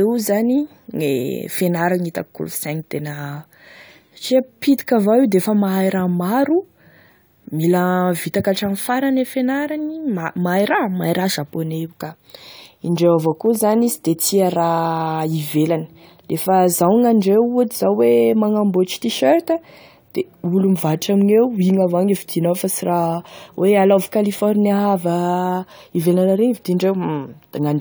io zany gne fianaragny e hitako kolosaigny tena satria pitiky avao io defa mahay raha maro, mila vitak'atramy e farane fianaragny, mahay raha, mahay raha japonais io ka indreo avao koa zany sy de tia raha ivelany, efa zao gn'andreo ohatry zao hoe magnamboatry Tee-shirt da olo mivarotry amigneo e igny avao e vidianao fa sy raha hoe I love California avy a ivelany ary e vidindreo, hum da gnandreo